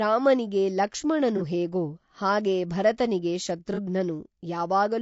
ರಾಮನಿಗೆ ಲಕ್ಷಣನು ಹೇಗೋ ಹಾಗೆ ಭರತನಿಗೆ ಶತೃಘ್ನನು ಯಾವಾಗಲು